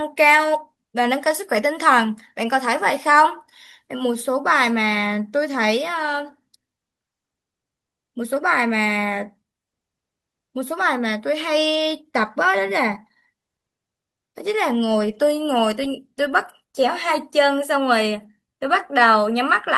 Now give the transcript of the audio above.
cao và nâng cao sức khỏe tinh thần. Bạn có thấy vậy không? Một số bài mà tôi thấy ờ, một số bài mà một số bài mà tôi hay tập á đó là đó chính là ngồi tôi ngồi tôi tôi bắt chéo hai chân xong rồi tôi bắt đầu nhắm mắt